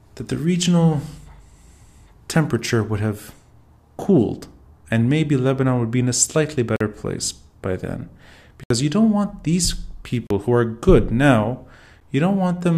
that the regional temperature would have cooled and maybe Lebanon would be in a slightly better place by then. Because you don't want these people who are good now, you don't want them,